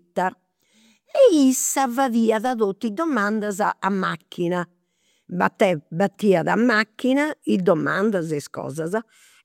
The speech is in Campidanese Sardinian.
e issa fadiat totu i' domandas a macchina, batteva batiat a macchina i domandas e is cosas.